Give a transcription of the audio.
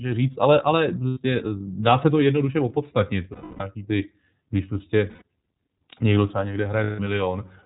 říct, ale, ale prostě eh, dá se to jednoduše opodstatnit, nějaký ty, když prostě někdo třeba někde hraje milion,